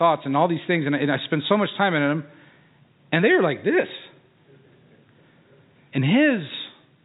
thoughts and all these things, and, and I spend so much time in them, and they are like this. And His